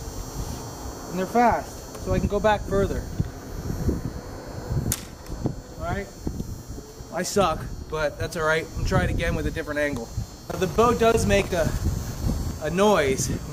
and they're fast, so I can go back further. Alright? I suck, but that's alright. I'm trying again with a different angle. The bow does make a a noise. When